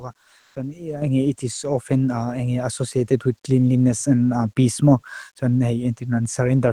Ingi it is often associated with cleanliness and peace mo. Ingi sarindar